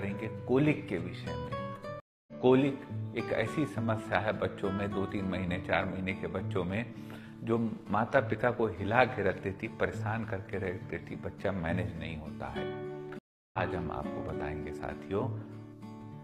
करेंगे कोलिक के विषय में कोलिक एक ऐसी समस्या है बच्चों में दो तीन महीने चार महीने के बच्चों में जो माता पिता को हिला के रख देती परेशान करके रख देती बच्चा मैनेज नहीं होता है आज हम आपको बताएंगे साथियों